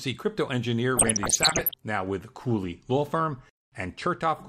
crypto engineer Randy Sabett, now with Cooley Law Firm, and Chertoff